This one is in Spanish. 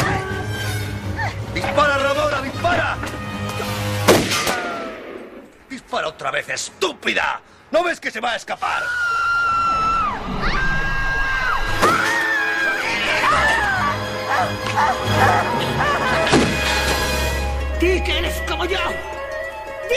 ¡Para otra vez, estúpida! ¿No ves que se va a escapar? ¡Ti que eres como yo!